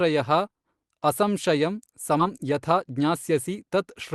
ಆಶ್ರಯಃ ಅಸಂಶಯಂ ಮಾಂ ಯಥಾ ಜ್ಞಾಸ್ಯಸಿ ತತ್